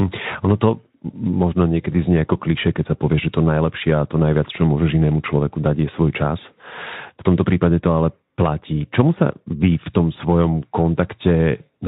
Hmm. Ono to možno niekedy znie ako kliše, keď sa povie, že to najlepšie a to najviac, čo môžeš inému človeku dať, je svoj čas. V tomto prípade to ale platí. Čomu sa vy v tom svojom kontakte